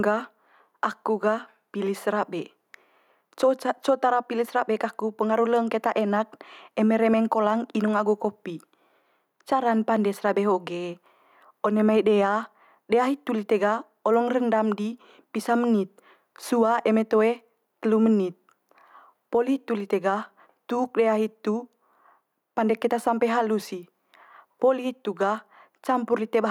gah, aku gah pili serabe. Co tara pili serabe kaku pengaru leng keta enak eme remeng kolang inung agu kopi. Cara'n pande serabe ho ge one mai dea, dea hitu lite gah olong rendam di pisa menit sua eme toe telu menit poli hitu lite gah tuk dea hitu pande keta sampe halus i. Poli hitu gah campur lite